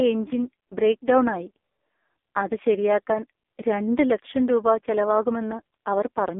Engine breakdown ആയി, അത് ശരിയാക്കാൻ രണ്ട് ലക്ഷം രൂപ ചെലവാകുമെന്ന് അവർ പറഞ്ഞു.